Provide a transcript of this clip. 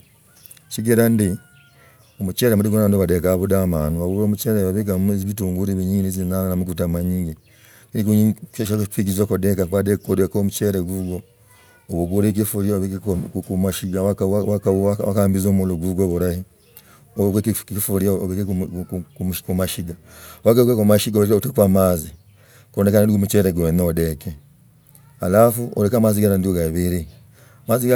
chigila ndi omuchela ndi abandu batakaa mudamanu babu kulaa muchele babikama bitungulu binyinji ne tzinyanya na amaguta amanyinji kwegusia kudaka kudekala omucheri gugwi obikure shafuria obakeko kumashiga wakaamzizia mmula kukwo bulahi obeko kefurai obeka kumashiga wakaega kumashiga oteko amatzi kulongoka no omuchele ko genya odake halafu obaki amatzi yako gabili amatzi